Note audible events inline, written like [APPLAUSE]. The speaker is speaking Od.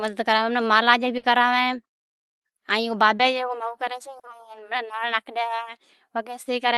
مدد کراوین۔ مالا جی بھی کراوین ۔ [UNINTELLIGIBLE] بابا مائو جیون ناڑا ناکھتی ڈی وگی استری کر